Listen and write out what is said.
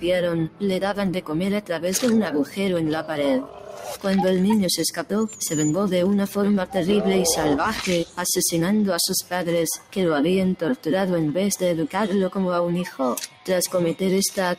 tapiaron, le daban de comer a través de un agujero en la pared. Cuando el niño se escapó, se vengó de una forma terrible y salvaje, asesinando a sus padres, que lo habían torturado en vez de educarlo como a un hijo. Tras cometer esta